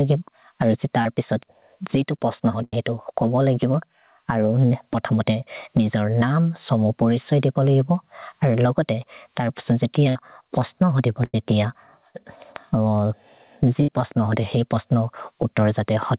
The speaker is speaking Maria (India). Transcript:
घे बोजने बोले घे बोजने बोले घे। अर् लोगोते त भेत्रो पोवेख् कोरि बोजने बोले घे बोजने बोले घे बोजने बोले